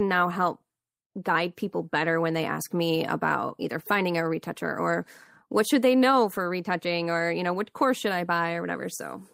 now help guide people better when they ask me about either finding a retoucher or what should they know for retouching or, you know, what course should I buy or whatever. So